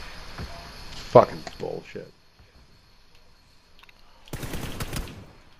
Fucking bullshit.